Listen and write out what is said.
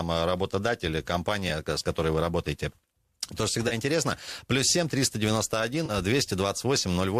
там работодатель, компания, с которой вы работаете? Тоже всегда интересно. Плюс 7 391 228